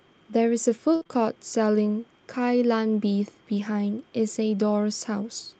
there is a food court selling Kai Lan Beef behind Isidore's house